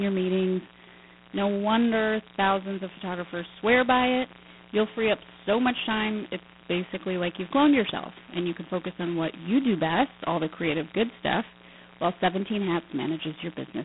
your meetings no wonder thousands of photographers swear by it. You'll free up so much time. It's basically like you've cloned yourself and you can focus on what you do best, all the creative good stuff, while 17 Hats manages your business